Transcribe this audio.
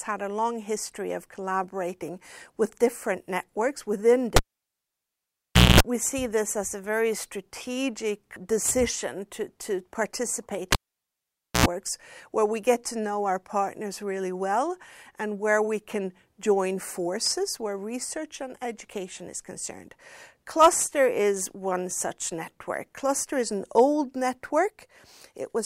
had a long history of collaborating with different networks, within We see this as a very strategic decision to, to participate networks where we get to know our partners really well and where we can join forces where research and education is concerned. Cluster is one such network. Cluster is an old network. It was